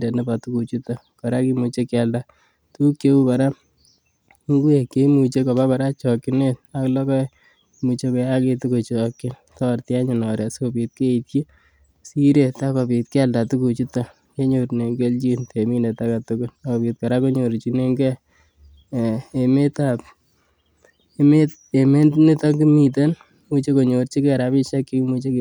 nebo tukuchuton akimuche kialda tukuk cheuu nguek cheimuche kobaa en chokchinet ak lokoek, imuche koyagitu kochakchi toreti anyun oret, sikobit keityi Siret akialda tuguk chuton akenyorunen kelchin temindet aketugul.